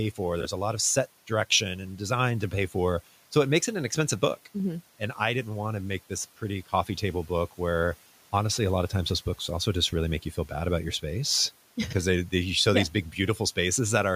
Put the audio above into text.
for. There's a lot of set direction and design to pay for. So it makes it an expensive book. Mm-hmm. And I didn't want to make this pretty coffee table book where honestly, a lot of times those books also just really make you feel bad about your space because they, they show yeah. these big, beautiful spaces that are